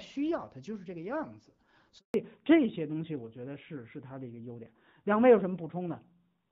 需要，它就是这个样子，所以这些东西我觉得是是它的一个优点。两位有什么补充呢？